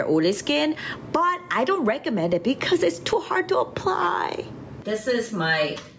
oily skin, but I don't recommend it because it's too hard to apply. This is my